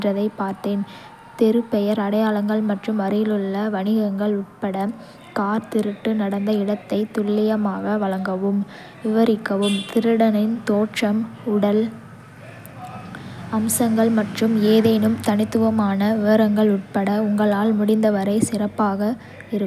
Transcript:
சென்றதைப் பார்த்தேன். தெருப் பெயர், அடையாளங்கள் மற்றும் அருகிலுள்ள வணிகங்கள் உட்பட கார் திருட்டு நடந்த இடத்தைத் துல்லியமாக வழங்கவும். விவரிக்கவும் திருடனின் தோற்றம், உடை, உடல் அம்சங்கள் மற்றும் ஏதேனும் தனித்துவமான விவரங்கள் உட்பட உங்களால் முடிந்தவரை சிறப்பாக